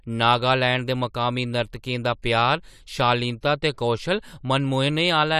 नागालैंड दे मकामी नर्तकें दा प्यार, शालीनता ते कौशल मनमोह्‌ने आह्‌ला